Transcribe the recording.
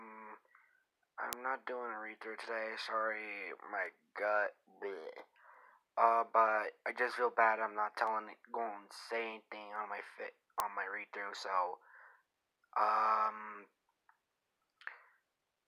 I'm not doing a read through today. Sorry, my gut. Bleh. Uh, but I just feel bad. I'm not telling, going to say anything on my fit on my read through. So, um,